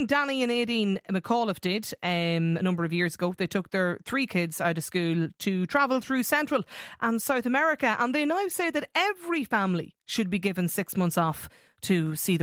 Danny and Aideen McAuliffe did um, a number of years ago. They took their three kids out of school to travel through Central and South America, and they now say that every family should be given six months off to see the